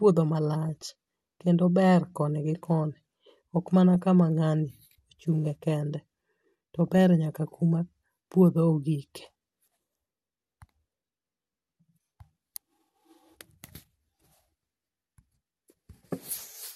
puodho malach kendo ober koni gi koni. Ok mana kama ngani ochunge kende to ober nyaka kuma puodho ogike